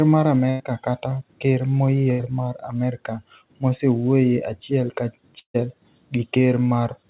mar Amerka kata ker moyier mar Amerka mosewuoye achiel ka chiel gi ker mar